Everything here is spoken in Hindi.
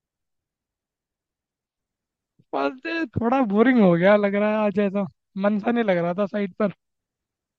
फर्स्ट डे थोड़ा बोरिंग हो गया लग रहा है आज ऐसा मन सा नहीं लग रहा था साइट पर